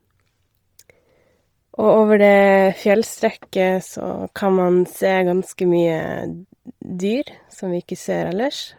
Og over det fjellstrekket så kan man se ganske mye dyr som vi ikke ser ellers.